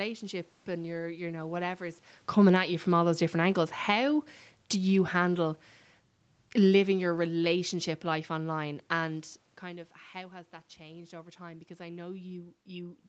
relationship and your you know whatever's coming at you from all those different angles. How do you handle? living your relationship life online and kind of how has that changed over time because I know you you